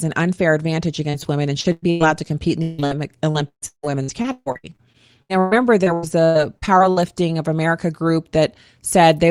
an unfair advantage against women and shouldn't be allowed to compete in Olympics in the women's category. Now remember there was the powerlifting of America group that said they